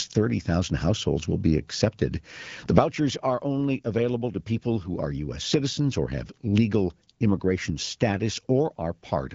30,000 households will be accepted. The vouchers are only available to people who are U.S. citizens or have legal immigration status or are part